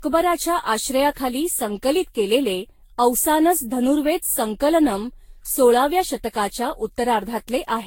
अकबराच्या आश्रयाखाली संकलित केलेले औसानस धनुर्वेद संकलनम सोळाव्या शतकाच्या उत्तरार्धातले आहे.